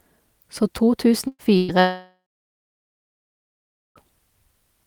Så 2004